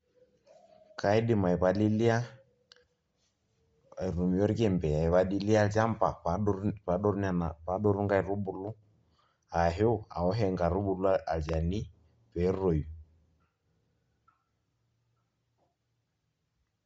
Kaidim aipalilia aitumia orkembe , aipalilia olchamba padotu nena, padotu nkaitubulu ashu aosh nkaitubu olchani petoyu.